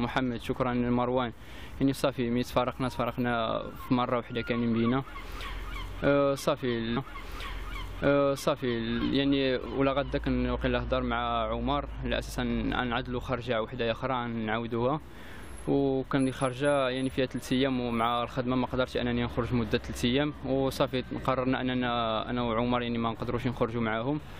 محمد شكرا مروان يعني صافي مي تفارقنا تفارقنا في مره وحده كاملين بينا أه، صافي يعني ولا غدا كنوقيلا الهضر مع عمر على اساس نعدلو خرجه وحده اخرى نعاودوها وكان خارجة يعني فيها ثلاث ايام ومع الخدمه ما قدرتش انني نخرج مده ثلاث ايام وصافي قررنا اننا انا وعمر يعني ما نقدروش نخرجوا معاهم